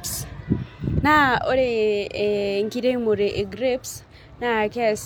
naore enkiremore e grapes na keasi